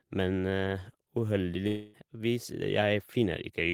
Men uheldigvis jeg finner ikke